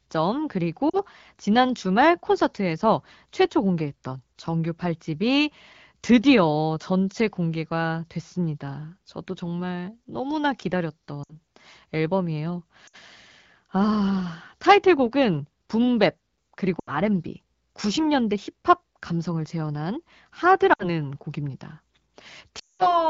시점 그리고 지난 주말 콘서트에서 최초 공개했던 정규 8집이 드디어 전체 공개가 됐습니다. 저도 정말 너무나 기다렸던 앨범이에요. 아, 타이틀곡은 붐뱁 그리고 R&B 90년대 힙합 감성을 재현한 하드라는 곡입니다. 티저